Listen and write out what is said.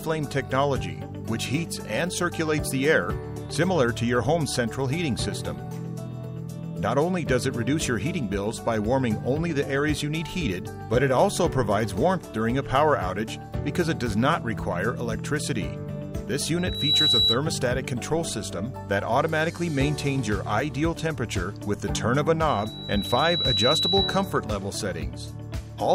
flame technology, which heats and circulates the air, similar to your home's central heating system. Not only does it reduce your heating bills by warming only the areas you need heated, but it also provides warmth during a power outage because it does not require electricity. This unit features a thermostatic control system that automatically maintains your ideal temperature with the turn of a knob and five adjustable comfort level settings. All